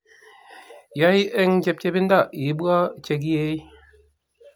yai eng chepchepindo iibwo chekiei